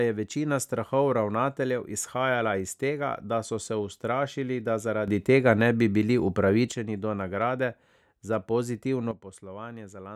je večina strahov ravnateljev izhajala iz tega, da so se ustrašili, da zaradi tega ne bi bili upravičeni do nagrade za pozitivno poslovanje za